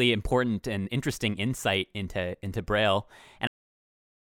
important and interesting insight into into braille and